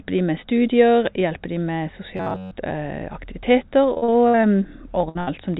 de med studier, hjelpe de med sosialt aktiviteter, og ordne alt som